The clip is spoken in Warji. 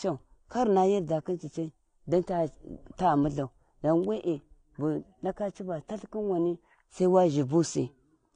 kar hina suma khin cici, dan ta mulhau dan wee bu ndaka cuvu talth khin wani sai wa zhibusi